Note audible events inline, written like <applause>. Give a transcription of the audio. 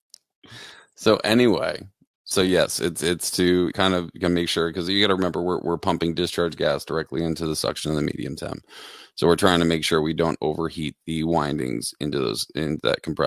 <laughs> so anyway, so yes, it's it's to kind of can make sure because you got to remember we're we're pumping discharge gas directly into the suction of the medium temp, so we're trying to make sure we don't overheat the windings into those in that compressor.